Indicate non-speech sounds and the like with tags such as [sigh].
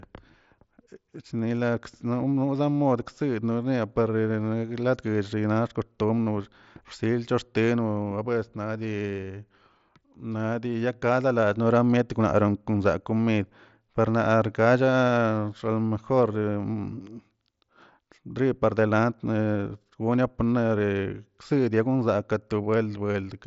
chnelakz nono morksid none parr guelatguex gxenax kotonox bsil choteno na bues nadi nadi yakalada noramiet naron kon sak komid par naa arkachaaarso alomejor [hesitation] bri par delant gunia poner [hesitation] ksey gonzakan lo weld weld